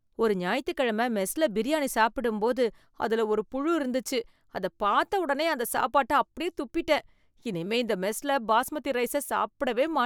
ஒரு ஞாயித்துக்கிழமை மெஸ்ல பிரியாணி சாப்பிடும்போது அதுல ஒரு புழு இருந்துச்சு, அத பாத்த ஒடனே அந்த சாப்பாட்ட அப்டியே துப்பிட்டேன். இனிமே இந்த மெஸ்ல பாஸ்மதி ரைஸ சாப்பிடவே